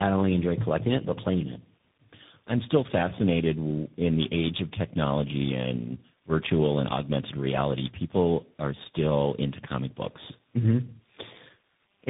not only enjoy collecting it, but playing it. I'm still fascinated in the age of technology and virtual and augmented reality. People are still into comic books. Mm-hmm.